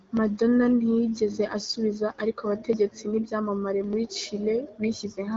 Madonna ntiyigeze asubiza ariko abategetsi n’ibyamamare muri Chile bishyize